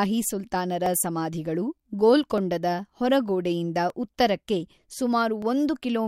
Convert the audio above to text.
ಶಾಹಿ ಸುಲ್ತಾನರ ಸಮಾಧಿಗಳು ಗೋಲ್ಕೊಂಡದ ಹೊರಗೋಡೆಯಿಂದ ಉತ್ತರಕ್ಕೆ ಸುಮಾರು ಒಂದು